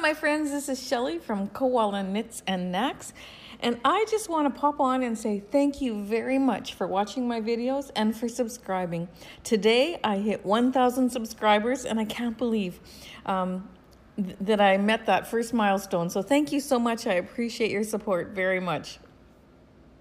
Hello, my friends. This is Shelly from Koala Knits and Knacks, and I just want to pop on and say thank you very much for watching my videos and for subscribing. Today, I hit 1,000 subscribers, and I can't believe um, th that I met that first milestone. So thank you so much. I appreciate your support very much.